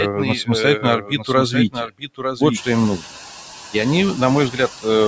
э, на самостоятельную орбиту развития. Вот что им нужно. И они, на мой взгляд, э,